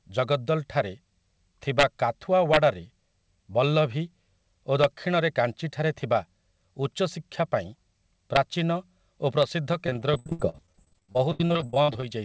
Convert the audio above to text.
ଜଗଦ୍ଦଲଠାରେ ଥିବା କାଥୁଆୱାଡରେ ବଲ୍ଲଭୀ ଓ ଦକ୍ଷିଣରେ କାଞ୍ଚିଠାରେ ଥିବା ଉଚ୍ଚଶିକ୍ଷା ପାଇଁ ପ୍ରାଚୀନ ଓ ପ୍ରସିଦ୍ଧ କେନ୍ଦ୍ରଗୁଡ଼ିକ ବହୁ ଦିନରୁ ବନ୍ଦ ହୋଇ